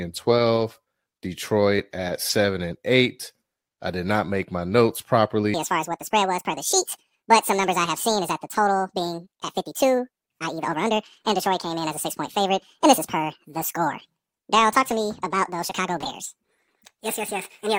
and twelve, Detroit at seven and eight. I did not make my notes properly as far as what the spread was per the sheet, but some numbers I have seen is that the total being at 52, i.e., the over under, and Detroit came in as a six point favorite. And this is per the score. Daryl, talk to me about those Chicago Bears. Yes, yes, yes. And yeah,